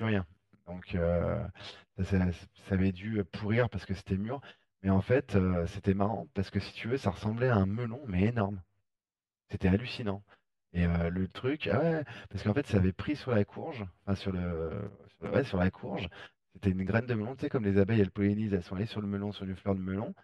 rien. Donc euh, ça, ça- ça avait dû pourrir parce que c'était mûr. Mais en fait, euh, c'était marrant parce que si tu veux, ça ressemblait à un melon, mais énorme. C'était hallucinant. Et euh, le truc, ah ouais, parce qu'en fait, ça avait pris sur la courge, enfin sur le, sur le- ouais, sur la courge. C'était une graine de melon, tu sais, comme les abeilles, elles pollinisent, elles sont allées sur le melon, sur une fleur de melon,